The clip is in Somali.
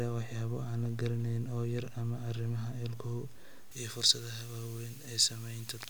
jira waxyaabo aan la garanayn oo yar ama arrimaha ilkuhu, iyo fursadaha waaweyn ee saamaynta